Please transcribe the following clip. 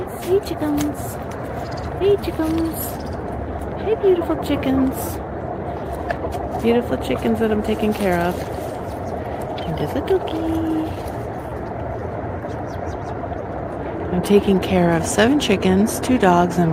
Hey, chickens. Hey, chickens. Hey, beautiful chickens. Beautiful chickens that I'm taking care of. And there's a dookie. I'm taking care of seven chickens, two dogs, and